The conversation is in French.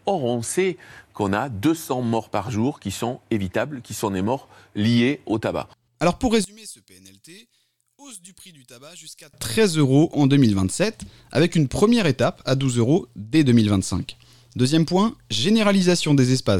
Or, on sait qu'on a 200 morts par jour qui sont évitables, qui sont des morts liées au tabac. Alors, pour résumer ce PNLT, hausse du prix du tabac jusqu'à 13 euros en 2027, avec une première étape à 12 euros dès 2025. Deuxième point, généralisation des espaces